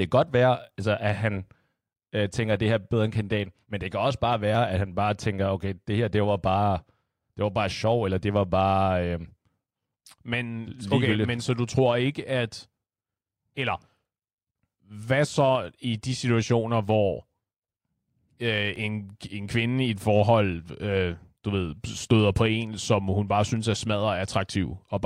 det godt være, altså, at han øh, tænker, at det her er bedre end kandidat, men det kan også bare være, at han bare tænker, okay, det her, det var bare, det var bare sjov, eller det var bare... Øh, men, okay, men så du tror ikke, at... Eller, hvad så i de situationer, hvor øh, en, en kvinde i et forhold, øh, du ved, støder på en, som hun bare synes er smadret attraktiv, og